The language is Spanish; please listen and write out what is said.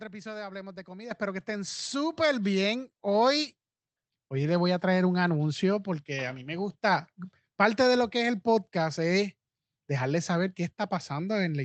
otro episodio de Hablemos de Comida. Espero que estén súper bien. Hoy, hoy les voy a traer un anuncio porque a mí me gusta. Parte de lo que es el podcast es dejarles saber qué está pasando en la